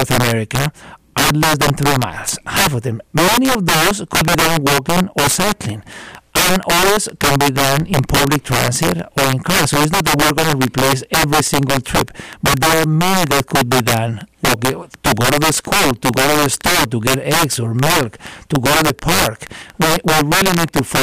North America are less than three miles, half of them. Many of those could be done walking or cycling and others can be done in public transit or in cars. So it's not that we're going to replace every single trip, but there are many that could be done walk to go to the school, to go to the store, to get eggs or milk, to go to the park. We we really need to focus